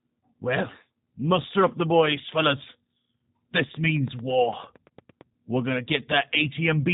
Well, muster up the boys, fellas. This means war. We're gonna get that atium